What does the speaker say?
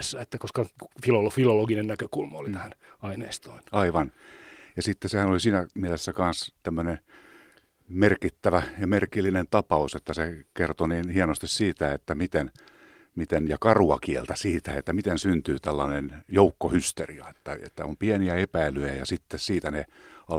että koska filolo- filologinen näkökulma oli mm. tähän aineistoon. Aivan. Ja sitten sehän oli siinä mielessä myös tämmöinen merkittävä ja merkillinen tapaus, että se kertoi niin hienosti siitä, että miten, miten ja karua kieltä siitä, että miten syntyy tällainen joukkohysteria, että, että on pieniä epäilyjä ja sitten siitä ne